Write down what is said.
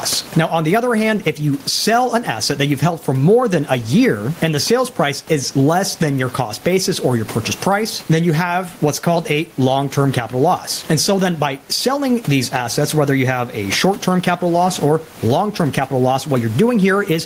loss. Now, on the other hand, if you sell an asset that you've held for more than a year and the sales price is less than your cost basis or your purchase price, then you have what's called a long term capital loss. And so then by selling these assets, whether you have a short term capital loss or long term capital loss, what you're doing here is